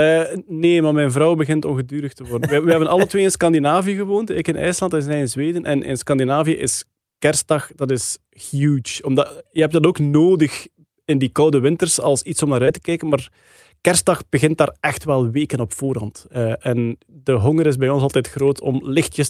Eh, nee, maar mijn vrouw begint ongedurig te worden. we, hebben alle twee in Scandinavië gewoond. Ik in IJsland en zij in Zweden. En in Scandinavië is kerstdag, dat is huge. Omdat, je hebt dat ook nodig in die koude winters als iets om naar uit te kijken. Maar kerstdag begint daar echt wel weken op voorhand. Eh, en de honger is bij ons altijd groot om lichtjes